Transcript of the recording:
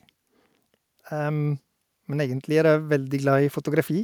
Men egentlig er jeg veldig glad i fotografi.